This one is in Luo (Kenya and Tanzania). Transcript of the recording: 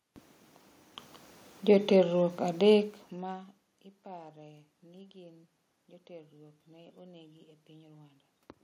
Joterruok adek ma ipare ni gin joterruok ne onegi e piny Rwanda